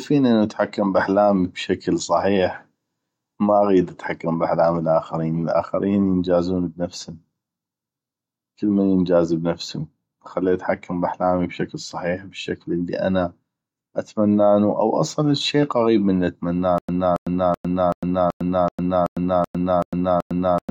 يكفين انو نتحكم ب احلامي بشكل صحيح ما اغيد اتحكم ب احلام الاخرين الاخرين ينجازون بنفسم كلمن ينجاز بنفسو خلي اتحكم باحلامي بشكل صحيح بالشكل اللي انا اتمنانو اوواصل شي قغيب من اللي اتمنانو